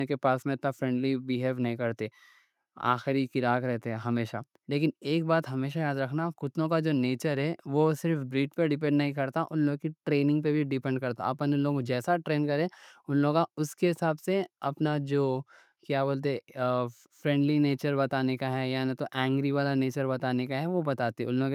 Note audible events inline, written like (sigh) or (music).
کے پاس میں تا فرنڈلی بیہیو نہیں کرتے، آخری کیراک رہتے ہمیشہ۔ لیکن ایک بات ہمیشہ یاد رکھنا، کتنوں کا جو نیچر ہے وہ صرف بریڈ پر ڈیپنڈ نہیں کرتا، ان لوگ کی ٹریننگ پر بھی ڈیپنڈ کرتا۔ آپ ان لوگوں کو جیسا ٹرین کریں، ان لوگا اس کے حساب سے اپنا (hesitation) جو کیا بولتے فرنڈلی نیچر بتانے کا ہے یا نہیں تو اینگری والا نیچر بتانے کا ہے وہ بتاتے۔ ان لوگوں کے